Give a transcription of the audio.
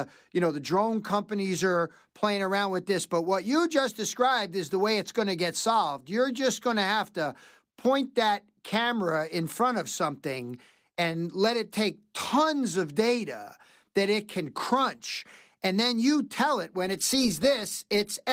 you know the drone companies are playing around with this. But what you just described is the way it's going to get solved. You're just going to have to point that camera in front of something and let it take tons of data that it can crunch and then you tell it when it sees this, it's